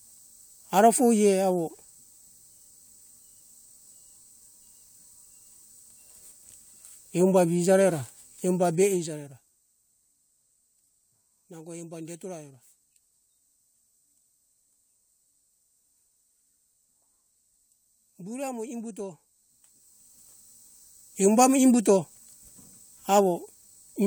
arofo ie avo, eumba vija ro eora eumba be eija ro eora, nango eumba hinde tora eora, bure amo imbuto, eumba mo eumbuto avo